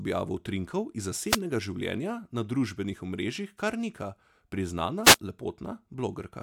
objavo utrinkov iz zasebnega življenja na družbenih omrežjih kar Nika, priznana lepotna blogerka.